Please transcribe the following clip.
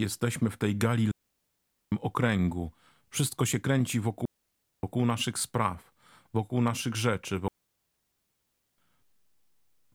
jesteśmy w tej Galilei, tym okręgu. Wszystko się kręci wokół wokół naszych spraw, wokół naszych rzeczy, wokół